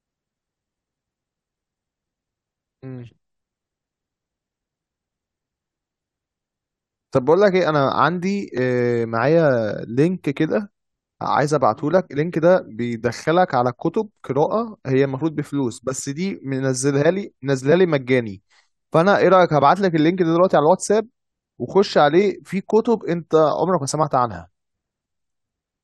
مم. طب بقول لك ايه انا عندي آه، معايا لينك كده عايز ابعتهولك اللينك ده بيدخلك على كتب قراءة هي المفروض بفلوس بس دي منزلها لي منزلها لي مجاني فانا ايه رأيك هبعت لك اللينك ده دلوقتي على الواتساب وخش عليه في كتب انت عمرك ما سمعت عنها